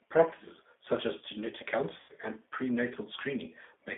Practices such as genetic counselling and prenatal screening may